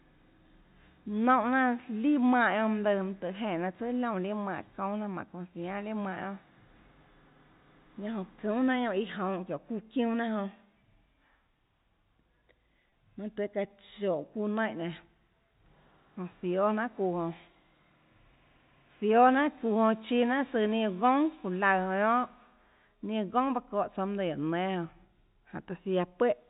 jonã jánhå taã ziaã puéhà